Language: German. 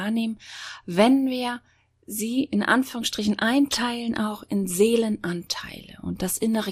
wahrnehmen, wenn wir sie in Anführungsstrichen einteilen auch in Seelenanteile. Und das innere